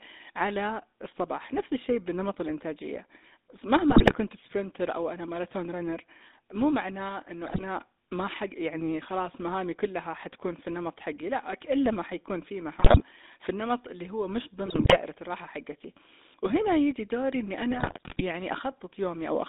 على الصباح نفس الشيء بنمط الانتاجيه مهما انا كنت سبرنتر او انا ماراثون رنر مو معناه انه انا ما حق يعني خلاص مهامي كلها حتكون في النمط حقي لا الا ما حيكون في مهام في النمط اللي هو مش ضمن دائره الراحه حقتي وهنا يجي دوري اني انا يعني أخطط يومي أو